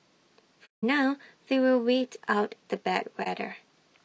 for now they will wait out the bad weather